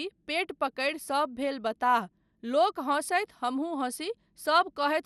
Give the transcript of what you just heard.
पेट पकड़ि सब भेल बताह। लोक हँसथि, हमहूँ हँसी, सब कहथि